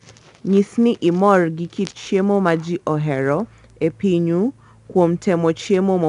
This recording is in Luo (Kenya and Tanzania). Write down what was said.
Nyis ni imor gi kit chiemo ma ji ohero e pinyu kuom temo chiemo